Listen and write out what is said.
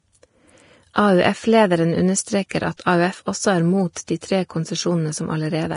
AUF-lederen understreker at AUF også er mot de tre konsesjonene som allerede